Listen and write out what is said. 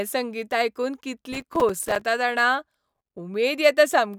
संगीत आयकून कितली खोस जाता जाणा. उमेद येता सामकी.